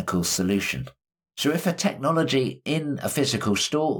solution. So, if a technology in a physical store